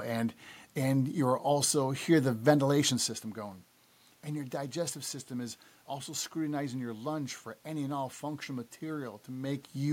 and and you're also hear the ventilation system going. And your digestive system is also scrutinizing your lunch for any and all functional material to make you